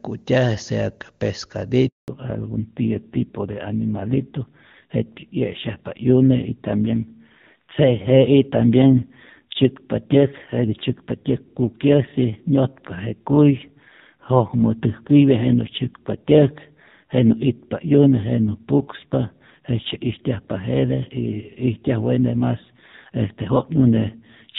'yak'kutyaje, sea ka pescaditu, algun tiyä tipo de animalitu jet'pi'k 'yesyajpa 'yune y tambien tzeje'i tambien tzyäkpa tyäk, jetij tzyäkpa tyäk kukyäsi, nyotpa je kuy, jojmä täjkäpya, jenä tzyäkpa tyäk, jenä itpa 'yune, jenä pukspa, jejtzye ijtyajpa jete y ijtyaj wene mas este jo'nyune